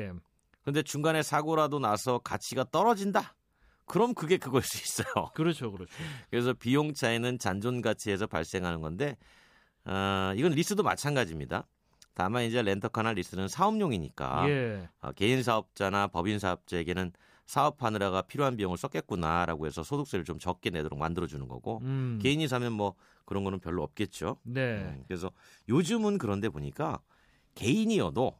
근데 중간에 사고라도 나서 가치가 떨어진다. 그럼 그게 그걸 수 있어요. 그렇죠, 그렇죠. 그래서 비용 차이는 잔존 가치에서 발생하는 건데, 어, 이건 리스도 마찬가지입니다. 다만 이제 렌터카나 리스는 사업용이니까 예. 어, 개인 사업자나 법인 사업자에게는 사업하느라가 필요한 비용을 썼겠구나라고 해서 소득세를 좀 적게 내도록 만들어주는 거고 음. 개인이 사면 뭐 그런 거는 별로 없겠죠. 네. 음, 그래서 요즘은 그런데 보니까 개인이어도